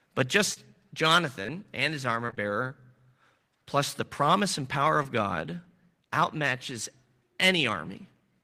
But just Jonathan and his armor bearer, plus the promise and power of God, outmatches any army,